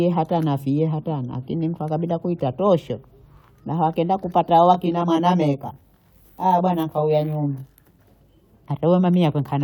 hata nafia hapana akini akabinda kuita tosho na aho akienda kupata hao kina mwana myeka, hawa bana nkauya nyuma, akaona mi akokana